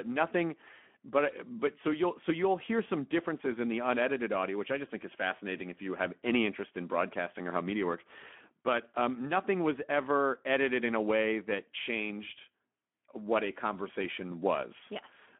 nothing but but so you'll so you'll hear some differences in the unedited audio, which I just think is fascinating if you have any interest in broadcasting or how media works. But um, nothing was ever edited in a way that changed what a conversation was. Yeah.